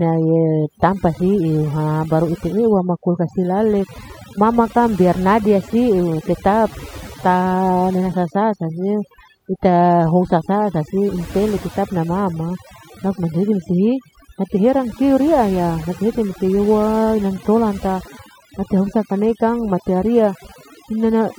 ina'e tampa siu baru ite ew ma kulkas hilale ma ma kang biar nadi siu, tetap taa nena sasa siu, ita sasa siu intele tetap nama ma laku mate hete mese siu riya ya, mate hete mese yawwa, ai nantolata mate husa kane kang, mati ariya ina-ina